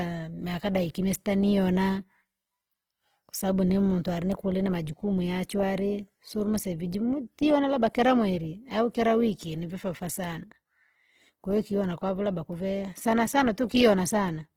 labda miaka da ikimi sits niyona. Kwasabu nimuntu alinikule najukumu yachari? Surumuse vijimu tiyona labda kila mweri aua kila wiki nivyafafa sana, kwahiyo ikiona kwa vii labda kuvea sanasana tuku kiyona sana,